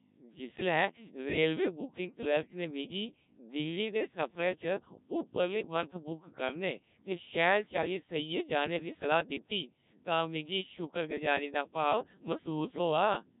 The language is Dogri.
जिसलै रेलवे बुकिंग क्लर्क ने मिगी दिल्ली दे सफरै च उप्परली बर्थ बुक करने ते शैल चाल्ली सेइयै जाने दा सलाह् दित्ती तां मिगी शुकरगुजारी दा भाव मसूस होआ ।